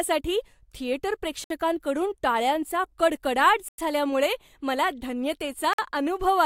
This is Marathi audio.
थिएटर प्रेक्षकांकडून टाळ्यांचा कडकडाट झाल्यामुळे मला धन्यतेचा अनुभव